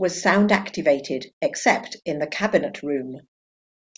was sound-activated, except in the Cabinet Room.